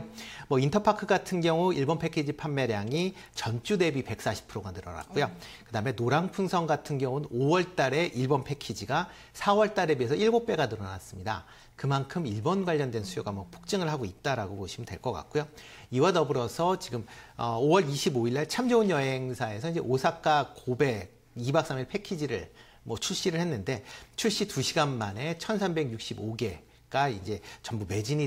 뭐 인터파크 같은 경우 일본 패키지 판매량이 전주 대비 140%가 늘어났고요. 음. 그다음에 노랑풍선 같은 경우는 5월 달에 일본 패키지가 4월 달에 비해서 7배가 늘어났습니다. 그만큼 일본 관련된 수요가 뭐 폭증을 하고 있다라고 보시면 될 것 같고요. 이와 더불어서 지금 5월 어, 25일 날참 좋은 여행사에서 이제 오사카 고백 2박 3일 패키지를 뭐 출시를 했는데 출시 두시간 만에 1 3 6 5 개가 이제 전부 매진이